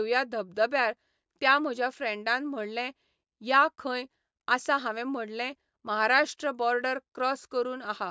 घेवया धबधब्यार त्या म्हज्या फ्रेंडान म्हणलें या खंय आसा हांवें म्हणलें म्हाराष्ट्र बोर्डर क्रॉस करून आहा